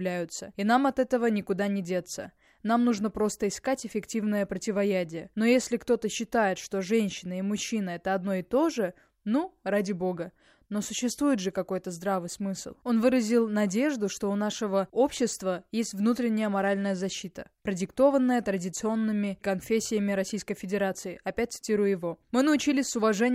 появляются. И нам от этого никуда не деться. Нам нужно просто искать эффективное противоядие. Но если кто-то считает, что женщина и мужчина это одно и то же, ну, ради бога. Но существует же какой-то здравый смысл. Он выразил надежду, что у нашего общества есть внутренняя моральная защита, продиктованная традиционными конфессиями Российской Федерации. Опять цитирую его. «Мы научились с уважением